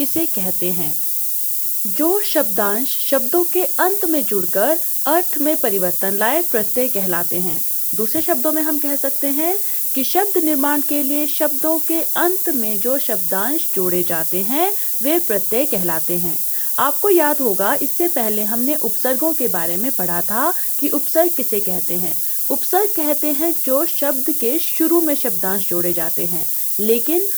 किसे कहते हैं जो शब्दांश शब्दों के अंत में जुड़कर अर्थ में परिवर्तन लाए प्रत्यय कहलाते हैं दूसरे शब्दों में हम कह सकते हैं कि शब्द निर्माण के लिए शब्दों के अंत में जो शब्दांश जोड़े जाते हैं वे प्रत्यय कहलाते हैं आपको याद होगा इससे पहले हमने उपसर्गों के बारे में पढ़ा था कि उपसर्ग किसे कहते हैं उपसर्ग कहते हैं जो शब्द के शुरू में शब्दांश जोड़े जाते हैं लेकिन